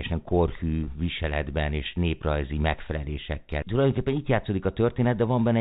teljesen korhű viseletben és néprajzi megfelelésekkel. Tulajdonképpen itt játszódik a történet, de van benne